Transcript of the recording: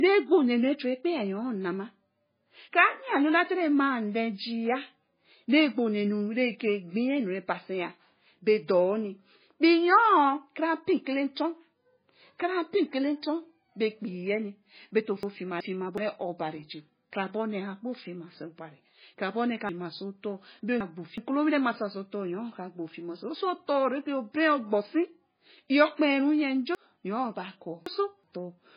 gbgbo nnenu chu ɛkpii-yor nama kara yii alola teka ma nden jii-a re gbo nnenu re gbii do ɛkpii-yorkara mpikalator kara mpikalator be ɛkpii buty ofima be ofima re ae obari ju karaboni agbo ofima so bari karaboni so tor be kela owi remasi so tor-yor ka gboma ofima so so otor re obe-gbosi, ɛɛh ogwu re-yii njaso yoo ben aka otor